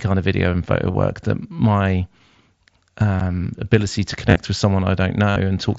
kind of video and photo work that my um, ability to connect with someone I don't know and talk